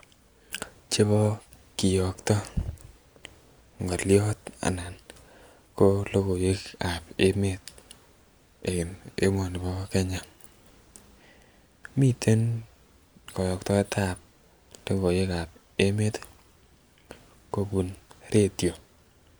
chebo kiyokto ng'olyot anan ko logoiwek ab emet en emoni bo Kenya miten koyotktoetab logoiwek ab emet kobun redio